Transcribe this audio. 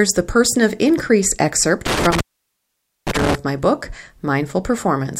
the Person of Increase excerpt of my book, Mindful Performance